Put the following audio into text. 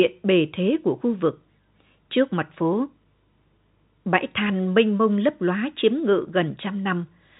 viện bề thế của khu vực. Trước mặt phố Bãi than mênh mông lấp lóa chiếm ngự gần trăm năm,